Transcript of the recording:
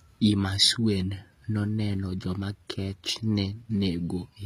Imasuen noneno joma kech ne nego e